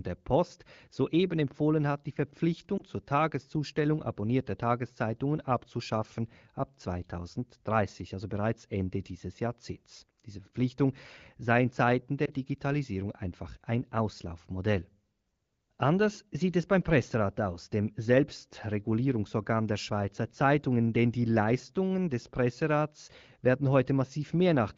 der Post soeben empfohlen hat, die Verpflichtung zur Tageszustellung abonnierter Tageszeitungen abzuschaffen ab 2030, also bereits Ende dieses Jahrzehnts. Diese Verpflichtung sei in Zeiten der Digitalisierung einfach ein Auslaufmodell. Anders sieht es beim Presserat aus, dem Selbstregulierungsorgan der Schweizer Zeitungen, denn die Leistungen des Presserats werden heute massiv mehr